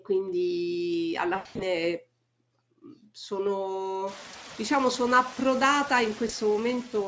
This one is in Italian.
quindi alla fine sono... Diciamo sono approdata in questo momento